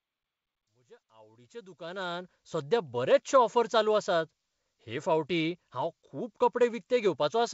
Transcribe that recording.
म्हज्या आवडीच्या दुकानांत सद्या बरेचशे ऑफर चालू आसात. हे फावटी हांव खूब कपडे विकते घेवपाचो आसां.